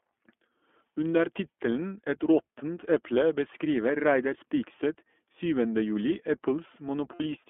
Under tittelen «Et råttent eple» beskriver Reidar Spigseth 7. juli Apples monopolistiske